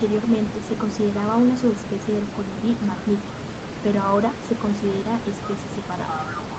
Anteriormente se consideraba una subespecie del colibrí magnífico, pero ahora es consideran especies separadas.